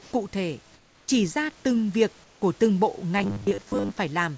cụ thể, chỉ ra từng việc của từng bộ ngành địa phương phải làm